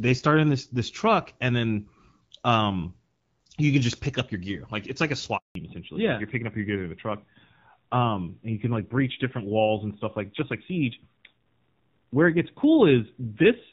they start in this this truck and then um you can just pick up your gear. Like it's like a SWAT team essentially. Yeah. Like, you're picking up your gear in the truck. Um and you can like breach different walls and stuff like just like Siege. Where it gets cool is this